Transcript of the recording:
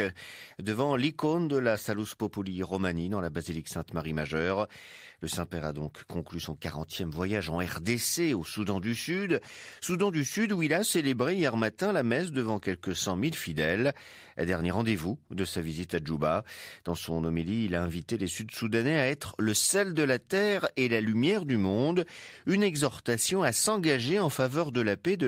devant l'icône de la Salus Populi Romani dans la basilique Sainte-Marie Majeure. Le Saint-Père a donc conclu son 40e voyage en RDC au Soudan du Sud. Soudan du Sud où il a célébré hier matin la messe devant quelques cent mille fidèles. Dernier rendez-vous de sa visite à Djouba. Dans son homélie, il a invité les Sud-Soudanais à être le sel de la et la lumière du monde, une exhortation à s'engager en faveur de la paix et de